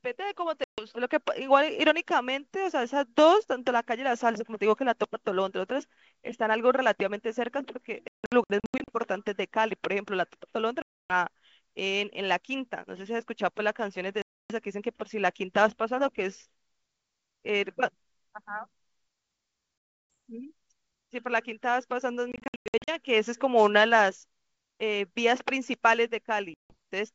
depende de cómo te guste. Lo que, pa- igual, irónicamente, o sea, esas dos, tanto la calle La Salsa, como te digo que la Topa Tolondra, otras están algo relativamente cerca porque están en lugares muy importantes de Cali. Por ejemplo, la Topa Tolondra está en, en La Quinta. No sé si has escuchado pues, las canciones de que dicen que por si La Quinta vas pasando, que es... eh, cua- Ajá. Sí, por la quinta vas pasando en mi Calibella, que esa es como una de las eh, vías principales de Cali. Entonces,